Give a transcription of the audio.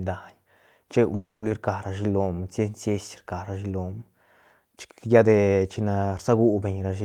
daiñ cheuli rca ra shi lom sies rca ra shi lom chic lla de chine rsagu beñrashi